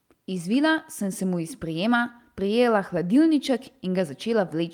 Izvila sem se mu iz prijema, prijela hladilniček in ga začela vleči